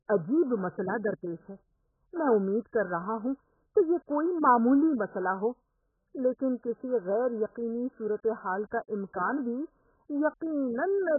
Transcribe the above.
عجیب مسئلہ درپیش ہے۔ میں امید کر رہا ہوں کہ یہ کوئی معمولی مسئلہ ہو لیکن کسی غیر یقینی صورت حال کا امکان بھی یقیناً میرے